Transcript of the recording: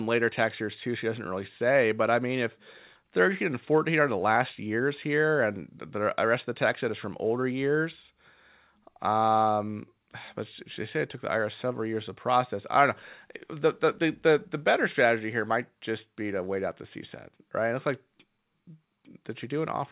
later tax years too. She doesn't really say, but I mean if 13 and 14 are the last years here, and the rest of the tax debt is from older years. Um, but she said it took the IRS several years to process. I don't know. The the, the, the, the better strategy here might just be to wait out the CSED, right? It looks like did she do an offer